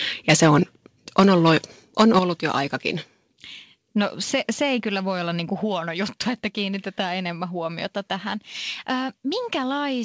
ja se on, on, ollut, on ollut jo aikakin. No se, se ei kyllä voi olla niin kuin huono juttu, että kiinnitetään enemmän huomiota tähän. Ö, minkälaisia